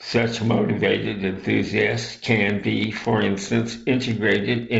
Such motivated enthusiasts, can be for instance integrated